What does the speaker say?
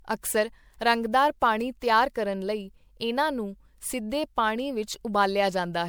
ਅਕਸਰ ਰੰਗਦਾਰ ਪਾਣੀ ਤਿਆਰ ਕਰਨ ਲਈ ਇਨ੍ਹਾਂ ਨੂੰ ਸਿੱਧੇ ਪਾਣੀ ਵਿੱਚ ਉਬਾਲਿਆ ਜਾਂਦਾ